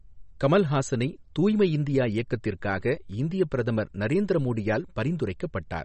கமல்ஹாசனை தூய்மை இந்தியா இயக்கத்திற்காக இந்திய பிரதமர் நரேந்திர மோடியால் பரிந்துரைக்கப்பட்டார்.